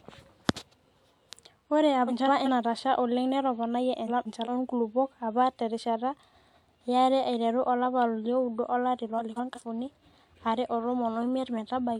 Ore apa enchan Natasha oleng netoponayie enchalan oo nkulupuok APA terishata yare aiteru olapa liooudo olari loonkalifuni are otomon omiet metabaiki